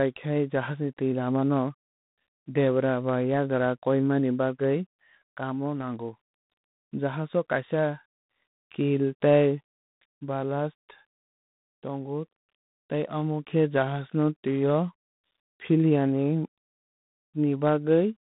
bai khe jahaj ni twi lama no debra ba yagra koinani bagwui kaam o nango. Jahaj o kaisa keel tei ballast tongo tei amo khe jahaj no twui o filyani ni bagwui